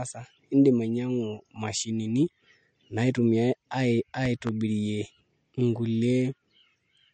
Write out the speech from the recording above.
iindim ainyiang'u imashinini naitumiai aitobirie nkulie